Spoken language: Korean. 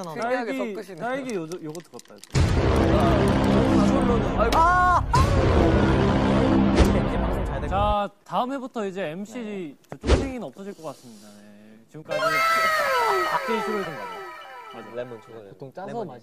편하다. 딸기, 딸기 요, 요거트 같다. 아, 아! 아! 자, 다음 해부터 이제 MC 네. 쫑생이는 없어질 것 같습니다. 네. 지금까지 박재희 쇼를 생각합 맞아. 레몬 저거 네, 보통 짜서 마시